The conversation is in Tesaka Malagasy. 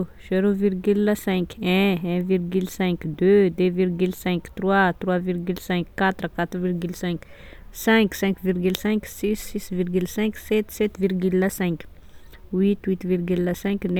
zéro virgule cinq, un, un virgule cinq, deux, deux virgule cinq, trois, trois virgule cinq, quatre, quatre virgule cinq, cinq, cinq virgule cinq, six, six virgule cinq, sept, sept virgule cinq, huit, huit virgule cinq,